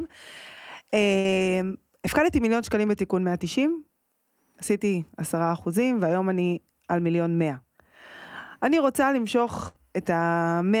אה, הפקדתי מיליון שקלים בתיקון 190, עשיתי 10 אחוזים, והיום אני על מיליון 100. אני רוצה למשוך את ה-100